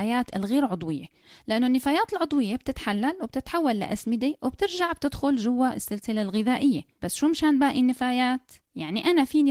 النفايات الغير عضوية لأن النفايات العضوية بتتحلل وبتتحول لأسمدة وبترجع بتدخل جوا السلسلة الغذائية بس شو مشان باقي النفايات؟ يعني أنا فيني